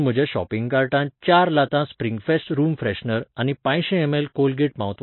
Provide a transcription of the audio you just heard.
म्हज्या शॉपिंग कार्टांत चार लातां स्प्रिंग फेस्ट रूम फ्रेशनर आनी पाचशीं एम एल कॉलगेट माउथवॉश